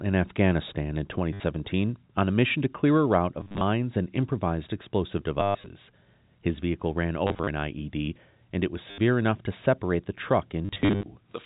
in Afghanistan in 2017 on a mission to clear a route of mines and improvised explosive devices. His vehicle ran over an IED, and it was severe enough to separate the truck in two. The